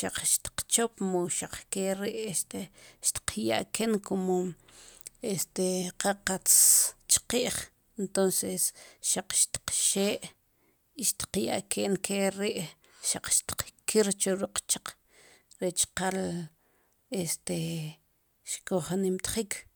xaq tiqchop mu xaq ke ri este xtikyaken kumo este qa qatz chqij entonces xaq xtqxe' i xtqyaken qe ri' xaq tqkir chu ruqchaq rech qal este xkuj nimtjik